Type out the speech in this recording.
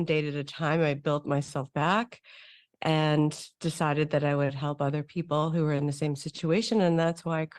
date at a time, I built myself back and decided that I would help other people who were in the same situation. And that's why I